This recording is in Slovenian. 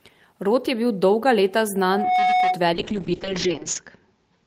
Rod je bil dolga leta znan tudi kot velik ljubitelj žensk.